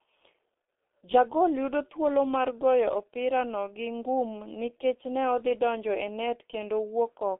Jagol yudo thuolo mar goyo opira no gi ngum nikech ne odhi donjo e net kendo owuok